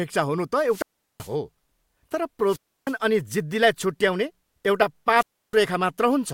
अपेक्षा हुनु त हो, तर अनि जिद्दीलाई छुट्याउने एउटा रेखा मात्र हुन्छ।